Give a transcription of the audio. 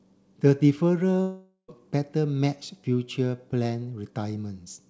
the deferral better match future planned retirements